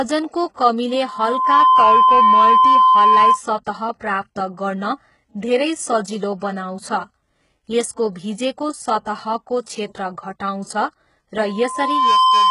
वजनको कमीले हल्का तौलको मल्टिहललाई सतह प्राप्त गर्न धेरै सजिलो बनाउँछ, यसको भिजेको सतहको क्षेत्र घटाउँछ र यसरी यसको